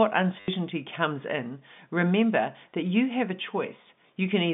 what uncertainty comes in, remember that you have a choice. You can